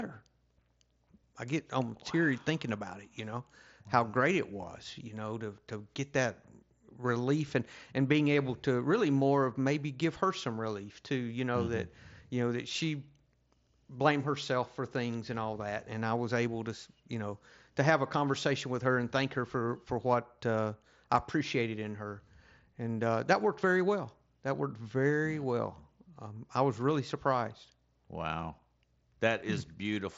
better. I get I'm teary wow. thinking about it. You know how great it was. You know to to get that relief and and being able to really more of maybe give her some relief too. You know mm-hmm. that you know that she blamed herself for things and all that, and I was able to you know to have a conversation with her and thank her for for what uh, I appreciated in her, and uh, that worked very well. That worked very mm. well. Um, I was really surprised. Wow, that is mm. beautiful.